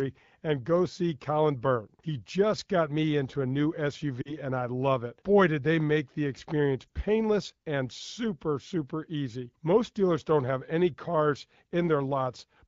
and go see Colin Byrne. He just got me into a new SUV and I love it. Boy, did they make the experience painless and super, super easy. Most dealers don't have any cars in their lots,